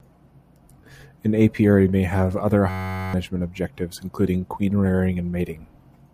An apiary may have other management objectives including queen rearing and mating.